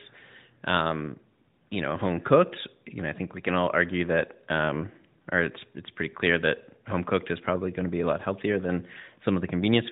um, you know home cooked. You know I think we can all argue that um, or it's it's pretty clear that home cooked is probably going to be a lot healthier than some of the convenience